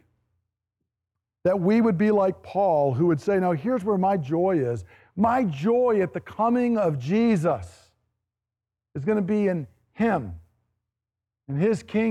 that we would be like Paul, who would say, Now, here's where my joy is. My joy at the coming of Jesus is going to be in Him, in His